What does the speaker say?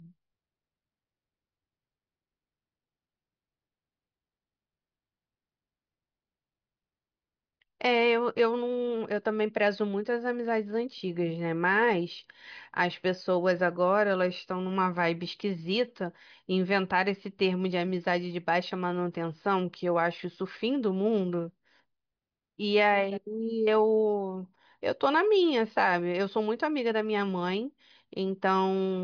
É, eu, eu não, eu também prezo muito as amizades antigas, né? Mas as pessoas agora, elas estão numa vibe esquisita, inventaram esse termo de amizade de baixa manutenção, que eu acho isso o fim do mundo. E aí eu eu tô na minha, sabe? Eu sou muito amiga da minha mãe, então